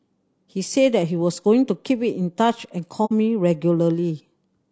he said that he was going to keep it in touch and call me regularly